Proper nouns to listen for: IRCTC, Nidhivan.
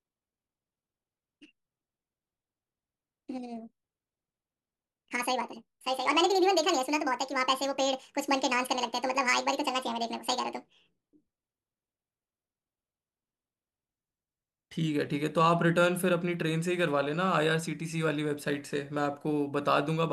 हम्म हाँ सही बात है सही सही और मैंने भी निधिवन देखा नहीं है सुना तो बहुत है कि वहां पे ऐसे वो पेड़ कुछ बन के डांस करने लगते हैं तो मतलब हाँ एक बार ही तो चलना चाहिए हमें देखने को सही कह रहे हो तुम ठीक है ठीक है तो आप रिटर्न फिर अपनी ट्रेन से ही करवा लेना आईआरसीटीसी वाली वेबसाइट से मैं आपको बता दूंगा